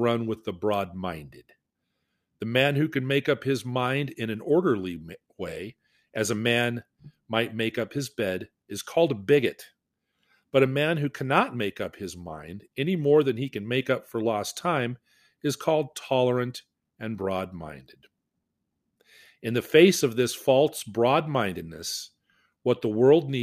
with the broad minded. The man who can make up his mind in an orderly way, as a man might make up his bed, is called a bigot. But a man who cannot make up his mind any more than he can make up for lost time is called tolerant and broad minded. In the face of this false broad mindedness, what the world